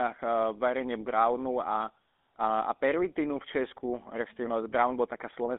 eh, varenie brownu a, a, a pervitinu v Česku, respektíve no, brown bol taká slovenská